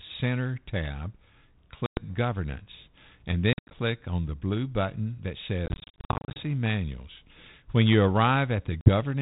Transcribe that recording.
Center tab, click Governance, and then click on the blue button that says Policy Manuals when you arrive at the Governing